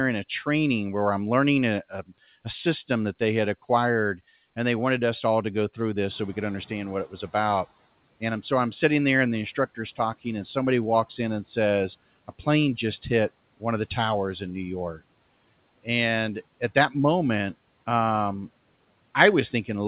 in a training where I'm learning a, a, a, system that they had acquired and they wanted us all to go through this so we could understand what it was about. And I'm, so I'm sitting there and the instructor's talking and somebody walks in and says, A plane just hit one of the towers in New York. And at that moment, um, I was thinking a